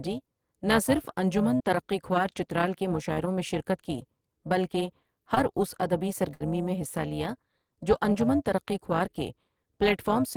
ناجی نہ صرف انجمن ترقی کھوار چترال کےمشاعروں میں شرکت کی بلکہ ہر اس ادبی سرگرمی میں حصہ لیا جو انجمن ترقی کھوار کے پیلٹ فارم